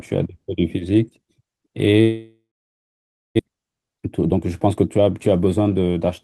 tu as des produits physiques. euh, tout- donc, je pense que tu as, tu as besoin de, d'acheter